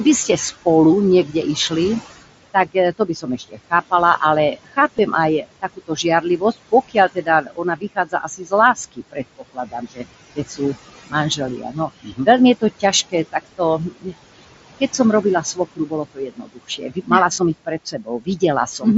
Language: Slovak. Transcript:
keby ste spolu niekde išli, tak e, to by som ešte chápala, ale chápem aj takúto žiarlivosť, pokiaľ teda ona vychádza asi z lásky, predpokladám, že keď sú manželia. No, uh-huh. Veľmi je to ťažké takto keď som robila svokru, bolo to jednoduchšie. Mala som ich pred sebou, videla som, mm-hmm.